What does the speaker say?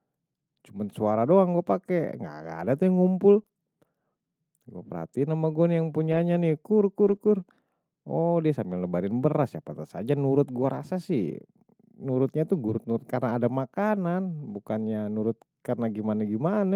cuma suara doang gue pakai, gak ada tuh yang ngumpul. Gue perhatiin sama gue nih yang punya-nya nih, kurr kurr kurr. Oh dia sambil lebarin beras ya, pantas saja nurut gue rasa sih. Nurutnya tuh nurut, nurutnya karena ada makanan, bukannya nurut karena gimana gimana.